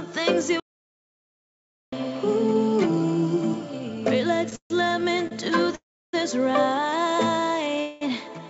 things you relax, let me do this right.